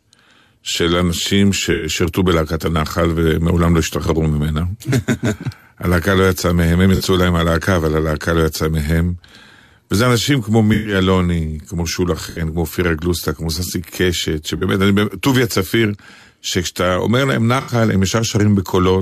של אנשים ששירתו בלהקת הנחל ומעולם לא השתחררו ממנה. הלהקה לא יצאה מהם, הם יצאו להם הלהקה, אבל הלהקה לא יצאה מהם. וזה אנשים כמו מירי אלוני, כמו שולה חן, כמו אופירה גלוסטה, כמו ססי קשת, שבאמת, אני, טוביה צפיר, שכשאתה אומר להם נחל, הם ישר שרים בקולות,